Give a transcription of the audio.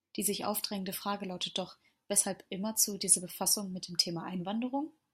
Die sich aufdrängende Frage lautet doch, weshalb immerzu diese Befassung mit dem Thema Einwanderung?